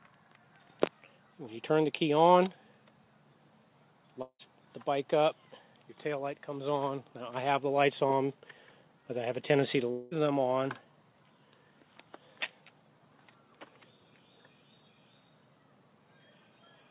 When you turn the key on, lights the bike up, your tail light comes on. Now I have the lights on, but I have a tendency to them on.